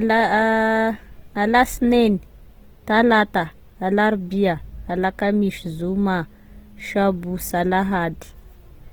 Ala a alasinainy, talata, alarobia, alakamisy, zoma, sabosy, alahady